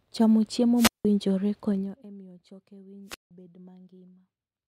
Chamo chiemo mowinjore konyo e miyo choke winy obed mangima.